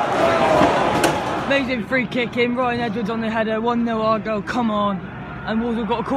Amazing free kick in. Ryan Edwards on the header. 1 0 our goal. Come on. And have got a